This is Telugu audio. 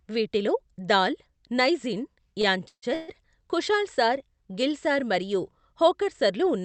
వీటిలో దాల్, నైజీన్, యాంచర్, ఖుషాల్ సార్, గిల్ సార్ మరియు హోకర్సర్లు